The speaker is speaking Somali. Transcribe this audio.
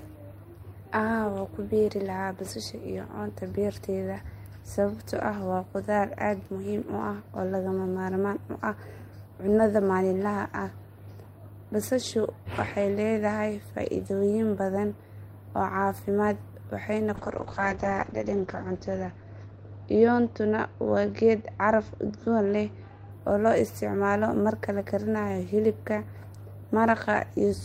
Haa waan ku beeri lahaa basasha iyoonta beertayda sababtoo ah waa khudaar aad u muhiim ah oo lagama maarmaan u ah cunnada maalinlaha ah. Basashu waxay leedahay faa’iidooyin badan oo caafimaad waxayna kor u qaadaa dhadhanka cuntada. Iyoontuna waa geed caraf udgoon leh oo la isticmaalo marka la karinayo hilibka, maraqa, iyo